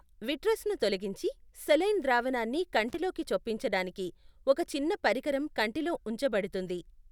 విట్రస్ను తొలగించి, సెలైన్ ద్రావణాన్ని కంటిలోకి చొప్పించడానికి ఒక చిన్న పరికరం కంటిలో ఉంచబడుతుంది.